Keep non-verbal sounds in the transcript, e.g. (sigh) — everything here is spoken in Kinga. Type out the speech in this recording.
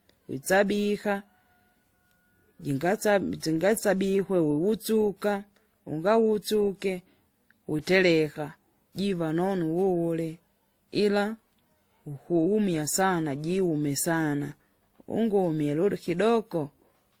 witsabika, (noise) jingasami tsingaisabikwe wuwutsuka ungautsuke wutereka, jiva nonu wuwule, ila, ukuumia sana jiume sana, ungumile uli kidoko,